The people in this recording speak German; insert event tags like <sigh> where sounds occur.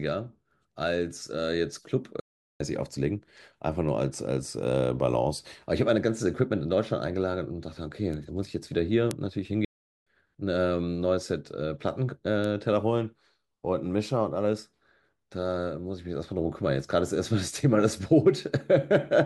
als äh, jetzt Club, Clubmäßig aufzulegen. Einfach nur als, als äh, Balance. Aber ich habe mein ganzes Equipment in Deutschland eingelagert und dachte, okay, da muss ich jetzt wieder hier natürlich hingehen, ein ähm, neues Set äh, Plattenteller äh, Teller holen und einen Mischer und alles. Da muss ich mich erstmal drum kümmern. Jetzt gerade ist erstmal das <laughs> Thema das Boot. <laughs> Da